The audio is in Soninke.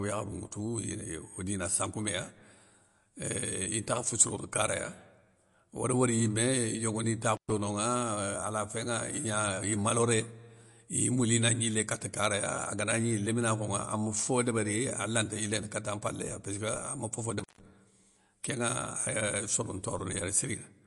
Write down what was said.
yakharou nŋwoutou, iye odi na sankou méya euuh intakha fo sirono karaya ode wori yimé yogoni takhou dononŋa, a la finŋa igna i maloré, iy mouli ina gnilé kata karaya aganagni léminakhou ŋa ama fo débéri, alanta yiléné kata an mpalé pésskeu ama fofo débéri, kénŋa ay soron ntorono yéré sirinŋa